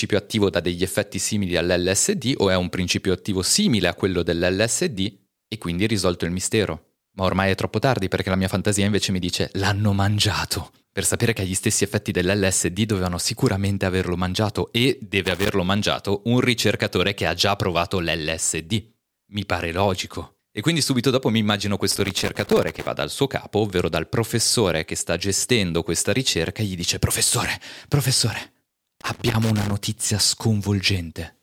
attivo dà degli effetti simili all'LSD o è un principio attivo simile a quello dell'LSD e quindi risolto il mistero. Ma ormai è troppo tardi perché la mia fantasia invece mi dice l'hanno mangiato. Per sapere che ha gli stessi effetti dell'LSD dovevano sicuramente averlo mangiato e deve averlo mangiato un ricercatore che ha già provato l'LSD. Mi pare logico. E quindi subito dopo mi immagino questo ricercatore che va dal suo capo, ovvero dal professore che sta gestendo questa ricerca, e gli dice professore, professore, abbiamo una notizia sconvolgente.